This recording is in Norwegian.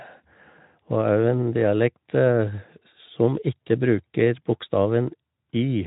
Og òg en dialekt som ikke bruker bokstaven y.